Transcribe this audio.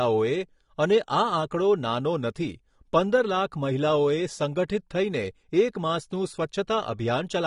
મહિલાઓએ અને આ આંકડો નાનો નથી, પંદર લાખ મહિલાઓએ સંગઠિત થઈને એક માસનું સ્વચ્છતા અભિયાન